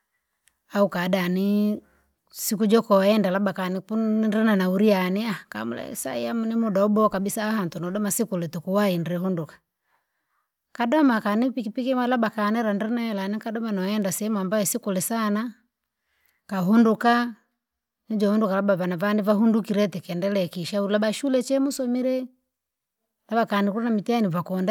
Au kadani, siku jokoenda labda kani kundrina nauri yane kamlesaya nimudobo kabisa aha ntodoma siku le tukuwahi ndrihunduka, kadoma kani pikipiki ma labda akanela ndenela anikadoma noenda sehemu ambayo sikule sana. Kahunduka, nijo uhunduka labda vana vane vahundukilete kiendelee kishaula labda shule che musomile, ila kani kuna vakundele